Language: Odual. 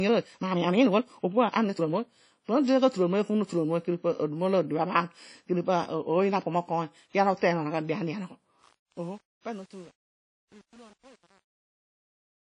aroiy eiin eghol ana natulan oiy. Ana tadieko kuna tulan oiy kedio ōoy na pro mokoiny kana uteiy but ana onoghodio, pezo notugh gha? Etulan po obho nova, ana